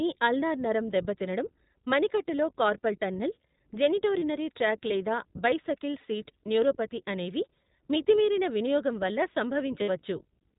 Ulnar నరం దెబ్బతినడం, మణికట్టులో కార్పల్ టన్నెల్, జెనిటోరినరీ ట్రాక్ట్ లేదా బైసకిల్ సీట్ న్యూరోపతి అనేవి మితిమీరిన వినియోగం వల్ల సంభవించవచ్చు.